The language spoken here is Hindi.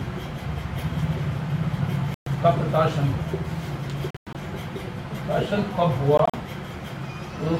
का प्रकाशन प्रकाशन कब हुआ तो